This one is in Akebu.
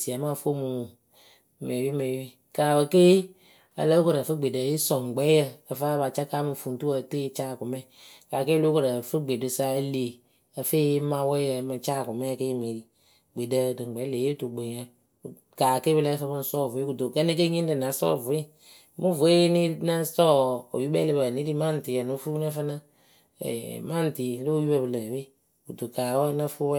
esii amaa ǝ fɨ omu ŋuŋ meye meye kawǝke alokorǝ fɨ gbeɖǝ eyee sɔŋkpɛyǝ ǝ fɨ apacaka mɨ fuŋtuwǝ ǝ tɨ a ca akumɛ kawke gbeɖɨ sa eli ǝfeyee mawɛyǝ amɨca akumeke emɨri gbeɖǝ dɨŋ kpɛ leh yee otukpɨŋyǝ kaake pɨ lǝ́ǝ fɨ pɨŋ sɔ vue kɩto kǝ nekenyiŋ ɖǝ na sɔ vue. mɨ vue ye ne ri na sɔ wɔɔ oyukpɛɛlɩpǝ wǝ ne ri maŋtɨ wǝ no fuu nǝ fɨ na maŋtɩ lo oyupǝ pɨ lǝǝwe kɨto ka wǝǝ nǝ fɨ